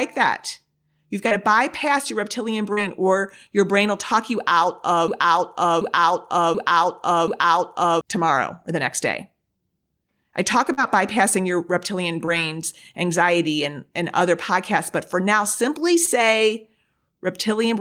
like that. You've got to bypass your reptilian brain or your brain will talk you out of tomorrow or the next day. I talk about bypassing your reptilian brain's anxiety and, and other podcasts, but for now, simply say, reptilian